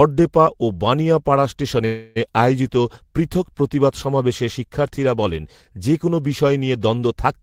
বড়ডেপা ও বানিয়া পাড়া ষ্টেশনে আয়োজিত পৃথক প্রতিবাদ সমাবেশে শিক্ষার্থীরা বলেন, যে কোন বিষয় নিয়ে দ্বন্ধ থাকতেই